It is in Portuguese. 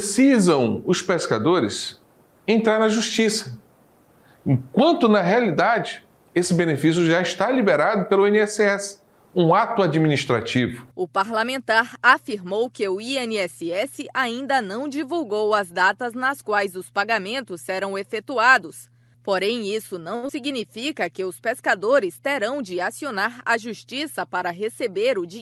precisam os pescadores entrar na justiça, enquanto na realidade esse benefício já está liberado pelo INSS um ato administrativo. O parlamentar afirmou que o INSS ainda não divulgou as datas nas quais os pagamentos serão efetuados. Porém, isso não significa que os pescadores terão de acionar a justiça para receber o